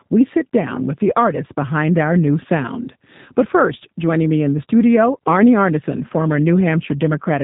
we sit down with the artists behind our new sound. But first, joining me in the studio, Arnie Arnesen, former New Hampshire Democratic